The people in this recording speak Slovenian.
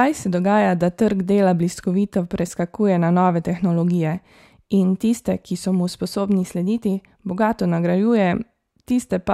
se dogaja, da trg dela bliskovito preskakuje na nove tehnologije in tiste, ki so mu sposobni slediti, bogato nagrajuje, tiste pa,